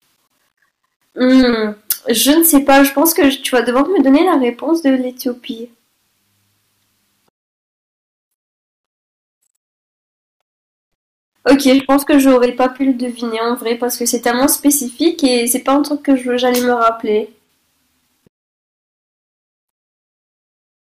Hmm, je ne sais pas, je pense que tu vas devoir me donner la réponse de l'Éthiopie. Ok, je pense que j'aurais pas pu le deviner en vrai parce que c'est tellement spécifique et c'est pas un truc que je- j'allais me rappeler.